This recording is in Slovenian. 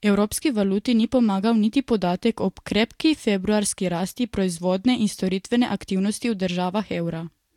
Evropski valuti ni pomagal niti podatek o krepki februarski rasti proizvodne in storitvene aktivnosti v državah evra.